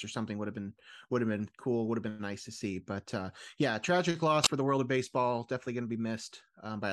or something would have been would have been cool, would have been nice to see. But uh, yeah, tragic loss for the world of baseball. Definitely going to be missed um, by